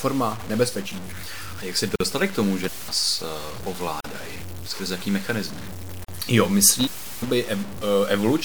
forma nebezpečí. Jak se dostali k tomu, že nás uh, ovládají? Skrze jaký mechanismy? Jo, myslíš jakoby ev- eh, evolučně,